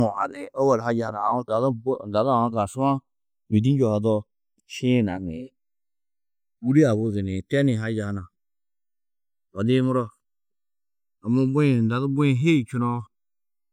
hadiĩ: Ôwol haje hunã aũ unda du bu, unda du aũ garsu-ã mêdi njuhadoo, šiĩ yinak niĩ, bûri abuzu niĩ. Teni haja hunã: Odi-ĩ muro amma bui-ĩ, unda du bui-ĩ hêi čunoo!